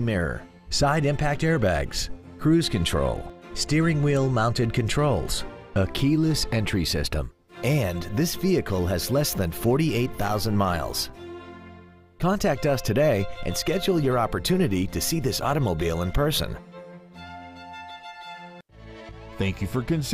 mirror, side impact airbags, cruise control, steering wheel mounted controls, a keyless entry system, and this vehicle has less than 48,000 miles. Contact us today and schedule your opportunity to see this automobile in person. Thank you for considering